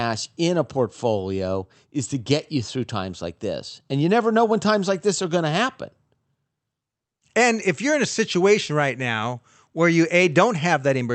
cash in a portfolio is to get you through times like this. And you never know when times like this are going to happen. And if you're in a situation right now where you A, don't have that